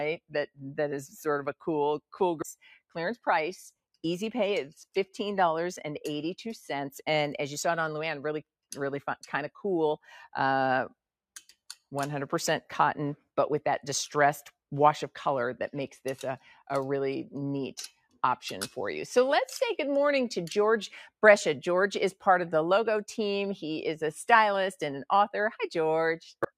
right? That that is sort of a cool cool clearance price. Easy pay is $15.82 and as you saw it on Luann, really really fun, kind of cool. 100% uh, cotton, but with that distressed wash of color that makes this a, a really neat option for you. So let's say good morning to George Brescia. George is part of the logo team. He is a stylist and an author. Hi, George.